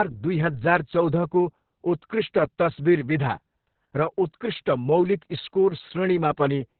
दुई हजार चौधको उत्कृष्ट तस्विर विधा र उत्कृष्ट मौलिक स्कोर श्रेणीमा पनि